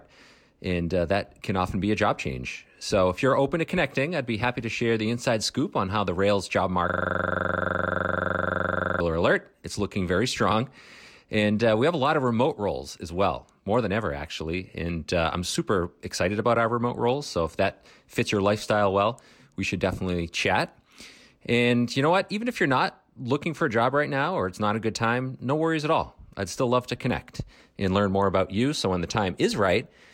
and uh, that can often be a job change. So, if you're open to connecting, I'd be happy to share the inside scoop on how the Rails job market Spoiler alert, it's looking very strong. And uh, we have a lot of remote roles as well, more than ever, actually. And uh, I'm super excited about our remote roles. So, if that fits your lifestyle well, we should definitely chat. And you know what? Even if you're not looking for a job right now or it's not a good time, no worries at all. I'd still love to connect and learn more about you. So, when the time is right,